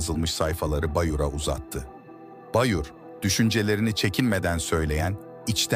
yazılmış sayfaları Bayur'a uzattı. Bayur, düşüncelerini çekinmeden söyleyen,